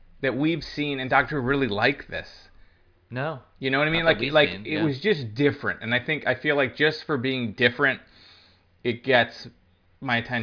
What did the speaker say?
that we've seen, and Doctor really like this. No. You know what I mean? Like like seen, yeah. it was just different, and I think I feel like just for being different, it gets my